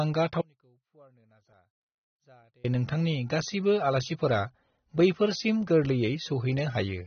आलांगा नोथांनि गासिबो आलासिफोरा बैफोर सिम गोरलैयै सोवहैनो हायो।